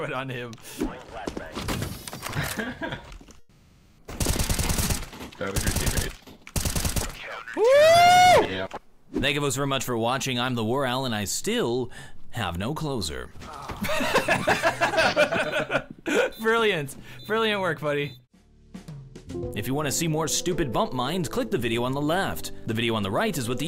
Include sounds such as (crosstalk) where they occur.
it on him. that was your teammate. Woo! Yeah. Thank you very much for watching. I'm the War Owl, and I still have no closer. Oh. (laughs) (laughs) Brilliant. Brilliant work, buddy. If you want to see more stupid bump mines, click the video on the left. The video on the right is what the